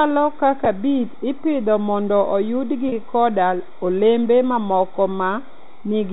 kaka beet ipidho mondo oyudgi koda olembe mamoko ma nigi